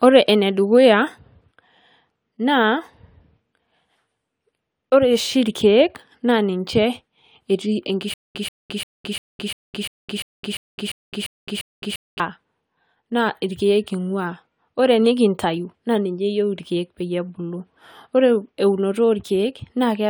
Ore ene dukuya naa, ore oshi ilkeek naa ninje etii enkishui naa ilkeek einguaa, ore enikintayu naa ninye eyieu ilkeek peyie ebulu ,ore eunoto oolkeeke naa keeta